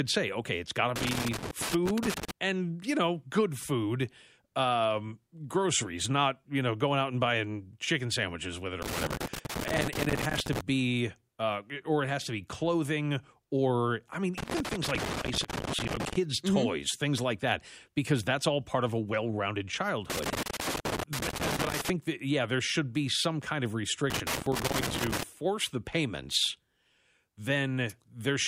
say, okay, it's got to be food and, you know, good food, um, groceries, not, you know, going out and buying chicken sandwiches with it or whatever. And, and it has to be, uh, or it has to be clothing or I mean, even things like bicycles, you know, kids' mm-hmm. toys, mm-hmm. things like that, because that's all part of a well-rounded childhood. But uh, but I think that yeah, there should be some kind of restriction if we're going to force the payments then there